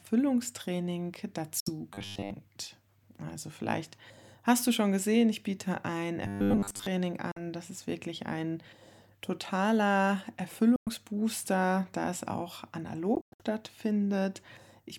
Erfüllungstraining dazu geschenkt. Also vielleicht hast du schon gesehen, ich biete ein Erfüllungstraining an. Das ist wirklich ein totaler Erfüllungsbooster, da es auch analog stattfindet. Ich